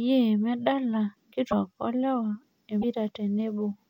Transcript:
peyie medala nkituak olewa empira tenebo